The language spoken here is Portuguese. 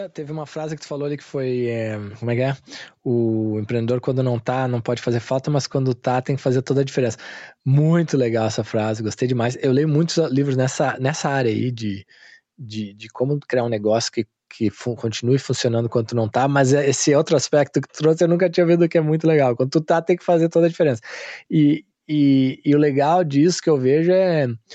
teve uma frase que tu falou ali que foi, é, como é que é? O empreendedor quando não tá, não pode fazer falta, mas quando tá, tem que fazer toda a diferença. Muito legal essa frase, gostei demais. Eu leio muitos livros nessa, nessa área aí de, de, de como criar um negócio que, que fun continue funcionando quando tu não tá, mas é esse outro aspecto que tu trouxe eu nunca tinha visto que é muito legal. Quando tu tá, tem que fazer toda a diferença. E, e, e o legal disso que eu vejo é